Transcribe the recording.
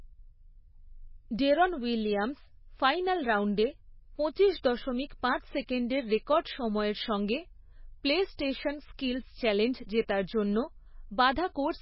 ডেরন Williams final রাউন্ডে পঁচিশ দশমিক পাঁচ সেকেন্ডের রেকর্ড সময়ের সঙ্গে প্লেস্টেশন স্কিলস চ্যালেঞ্জ জেতার জন্য বাধা কোর্সের